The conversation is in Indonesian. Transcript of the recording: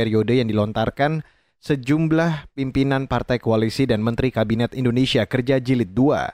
periode yang dilontarkan sejumlah pimpinan partai koalisi dan Menteri Kabinet Indonesia Kerja Jilid 2.